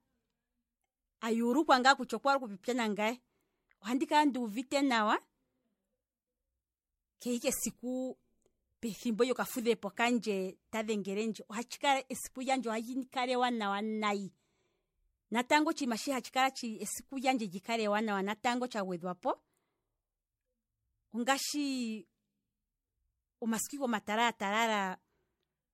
ayelukwa ngaa, ohandi kala nduuvite nawa kehse ike esiku pethimbo lyoka fudhepo kandje ta dhengelendje, esiku lyandje ohali kala ewanawa nayi, natango otshiima shoka opo esiku lyandje li kale ewanawa tsha gwedhwapo, ongashi omasiku ike omatala tala